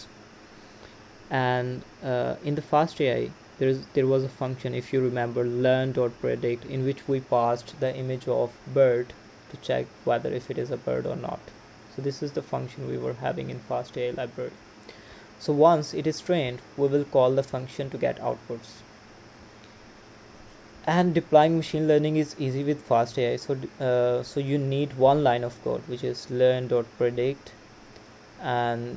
and uh, in the fast AI there is there was a function if you remember learn predict in which we passed the image of bird to check whether if it is a bird or not this is the function we were having in fastai library so once it is trained we will call the function to get outputs and deploying machine learning is easy with FastAI. so uh, so you need one line of code which is learn dot predict and